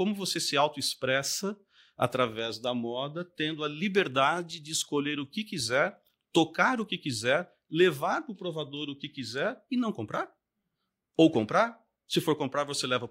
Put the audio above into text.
como você se auto expressa através da moda, tendo a liberdade de escolher o que quiser, tocar o que quiser, levar para o provador o que quiser e não comprar. Ou comprar. Se for comprar, você leva